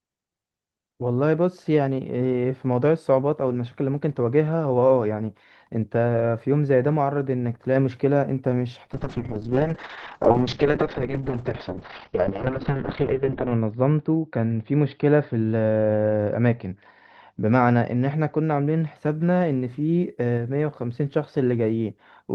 والله بص يعني إيه، في موضوع الصعوبات او المشاكل اللي ممكن تواجهها هو اه يعني انت في يوم زي ده معرض انك تلاقي مشكلة انت مش حاططها في الحسبان او مشكلة تافهة جدا تحصل يعني انا مثلا اخر ايفنت انا نظمته كان في مشكلة في الاماكن بمعنى ان احنا كنا عاملين حسابنا ان في آه، 150 شخص اللي جايين